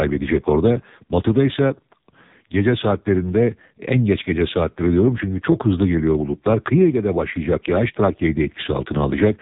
kaybedecek orada. Batıda ise Gece saatlerinde en geç gece saatleri diyorum çünkü çok hızlı geliyor bulutlar. Kıyı Ege'de başlayacak yağış Trakya'yı da etkisi altına alacak